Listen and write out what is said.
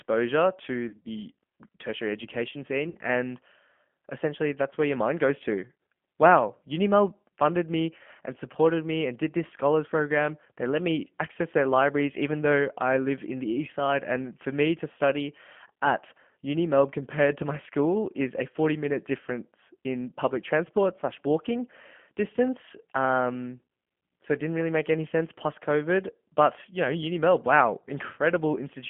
exposure to the tertiary education scene. And essentially, that's where your mind goes to. Wow, UniMelb funded me and supported me and did this scholars program. They let me access their libraries, even though I live in the east side. And for me to study at Uni compared to my school is a 40 minute difference in public transport slash walking distance. Um, so it didn't really make any sense. Plus COVID, but you know, UniMelb, wow, incredible